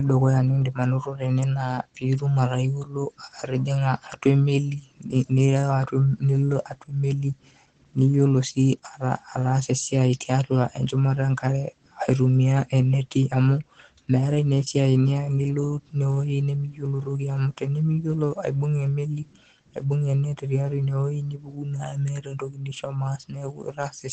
edukuya niidim anoto tene naa piitum atayiolo atijing'a atua emeli nilo atua emeli niyiolou sii ataasa esiai tiatua enchumata enkare aitumia eneti amu meetai naa esiai niloito tinewueji nemiyiolo toki amu tenemiyiolo aibung'a emeli, aibung'a ineti tiatua ineweui nipuku naa miata entoki nishomo aas neeku itaasa